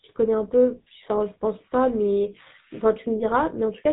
t'y connais un peu, enfin, je pense pas, mais, enfin, tu me diras, mais en tout cas, tu